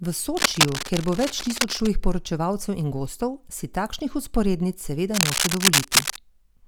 V Sočiju, kjer bo več tisoč tujih poročevalcev in gostov, si takšnih vzporednic seveda noče dovoliti.